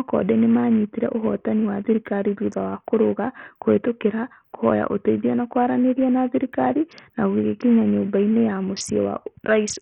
Makonde nĩ maanyitire ũhootani wa thirikari thutha wa kũrũga, kũhĩtũkĩra, kũhoya ũteithio na kwaranĩria na thirikari na gũgĩkinya Nyũmba-inĩ ya Mũciĩ wa Rais